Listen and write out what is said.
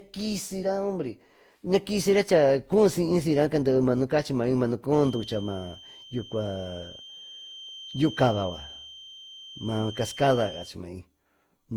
ñakisira ombre chaa cuu siy may siyra maa nu como ducha yuu caba yucua maa cascada cachi may